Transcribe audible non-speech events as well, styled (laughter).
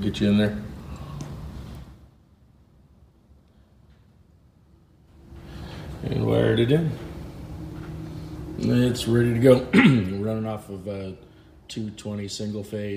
get you in there. it in. It's ready to go. (clears throat) running off of a 220 single phase.